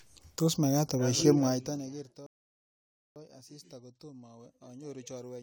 Tos magaat aboishen mwaita negertoi asista kotomo awe anyoru chorwenyu